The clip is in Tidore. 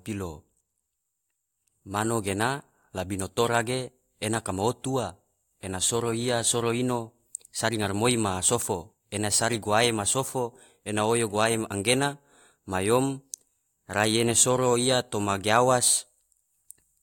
pilo, mano gena labino tora ge ena kama otu ua, ena soro iya soro ino sari ngaramoi ma sofo ena sari guwae ma sofo, ena oyo guwae gena ma yom rai ene soro iya toma giawas